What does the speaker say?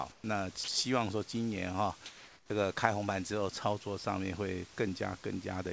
那希望说今年哈这个开红盘之后操作上面会更加更加的